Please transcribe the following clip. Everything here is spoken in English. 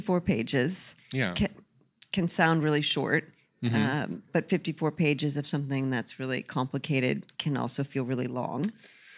pages. Yeah, can, can sound really short. Mm-hmm. Um, but 54 pages of something that's really complicated can also feel really long.